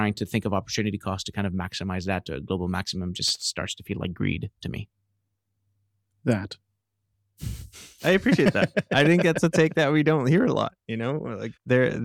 to think of opportunity cost to kind of maximize that to a global maximum just starts to feel like greed to me that I appreciate that. I think that's a take that we don't hear a lot. You know, like there